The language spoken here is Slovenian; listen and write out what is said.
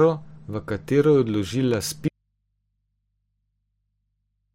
v katero je odložila spis,